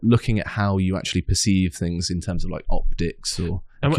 looking at how you actually perceive things in terms of like optics or and,